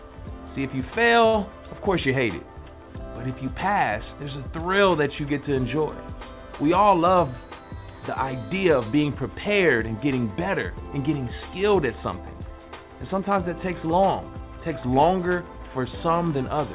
See, if you fail, of course you hate it. But if you pass, there's a thrill that you get to enjoy. We all love the idea of being prepared and getting better and getting skilled at something. And sometimes that takes long, it takes longer for some than others.